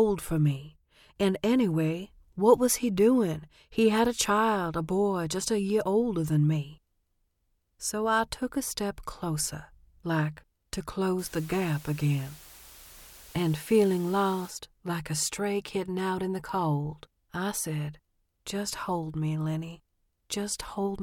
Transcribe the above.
old for me. And anyway, what was he doing? He had a child, a boy, just a year older than me. So I took a step closer, like to close the gap again. And feeling lost, like a stray kitten out in the cold, I said, Just hold me, Lenny. Just hold